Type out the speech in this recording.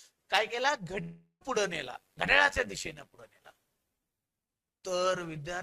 काय केला घटीवत पुढे नेला घड्याळाच्या दिशेनं पुढे नेला तर विद्यार्थी